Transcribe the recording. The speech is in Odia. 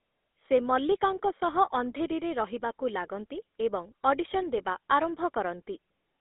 ସେ ମଲ୍ଲିକାଙ୍କ ସହ ଅନ୍ଧେରିରେ ରହିବାକୁ ଲାଗନ୍ତି ଏବଂ ଅଡିସନ୍ ଦେବା ଆରମ୍ଭ କରନ୍ତି ।